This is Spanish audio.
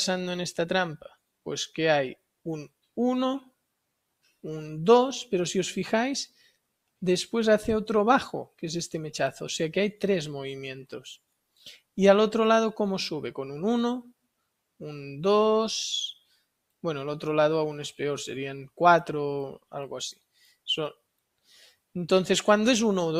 pasando en esta trampa? Pues que hay un 1, un 2, pero si os fijáis, después hace otro bajo, que es este mechazo, o sea que hay tres movimientos. Y al otro lado, ¿cómo sube? Con un 1, un 2, bueno, el otro lado aún es peor, serían 4, algo así. entonces, cuando es 1 o